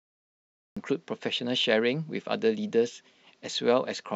include professional sharing with other leaders as well as